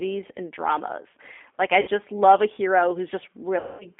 movies and dramas. Like, I just love a hero who's just really